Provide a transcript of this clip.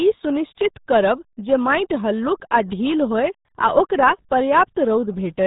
ई सुनिश्चित करब जे माटि हल्लुक आ ढील होय आ ओकरा पर्याप्त रौद भेटय।